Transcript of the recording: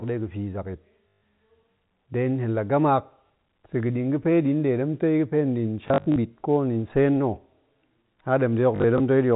ɗe ga̱ fii i zakyit, ɗe hen la gama, sa̱ ga̱ ɗin ga̱ fe ɗin ɗe ga̱ fe hen ɗin shat nɓit, ko nɗin seen na̱, na ɗemde hok nɗe ɗemtei ɗi